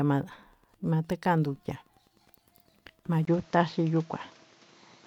yamandá makan ndukiá mayuu taxhii yuu kuá,